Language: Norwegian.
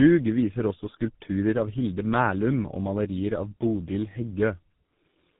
Brug viser også skulpturer av Hilde Mæhlum og malerier av Bodil Heggø.